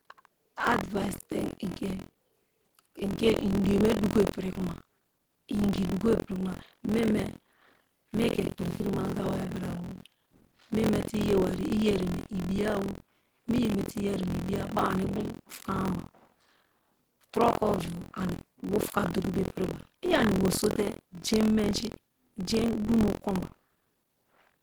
aduise te i̱ ke i ke ye me dugo ipiri kuma i̱ ingi dugo ipiri kuma meme mie i ke tomikiri me anga wari bra-o meme te i yeri yeme ibiya-a o. Miye me te i yere yeme ibiya ba-a ani ibu̱ fukmaba trokogu ani bufuka doki̱ bo ipiriba i ani weri so te gein menji, jein dumo konba